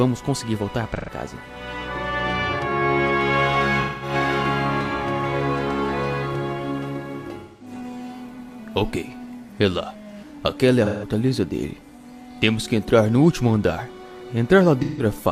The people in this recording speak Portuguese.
vamos conseguir voltar para casa. Ok, é lá. Aquela é a fortaleza dele. Temos que entrar no último andar. Entrar lá é